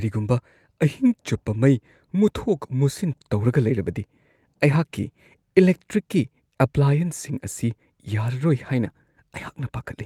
ꯀꯔꯤꯒꯨꯝꯕ ꯑꯍꯤꯡ ꯆꯨꯞꯄ ꯃꯩ ꯃꯨꯊꯣꯛ-ꯃꯨꯠꯁꯤꯟ ꯇꯧꯔꯒ ꯂꯩꯔꯕꯗꯤ ꯑꯩꯍꯥꯛꯀꯤ ꯏꯂꯦꯛꯇ꯭ꯔꯤꯛꯀꯤ ꯑꯦꯄ꯭ꯂꯥꯏꯌꯦꯟꯁꯁꯤꯡ ꯑꯁꯤ ꯌꯥꯔꯔꯣꯏ ꯍꯥꯏꯅ ꯑꯩꯍꯥꯛꯅ ꯄꯥꯈꯠꯂꯤ ꯫